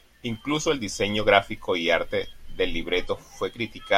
Incluso el diseño gráfico y arte del libreto fue criticado